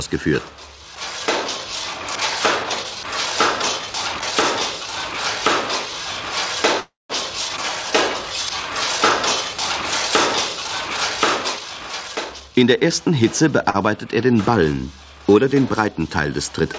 ausgeführt. In der ersten Hitze bearbeitet er den Ballen, oder den breiten Teil des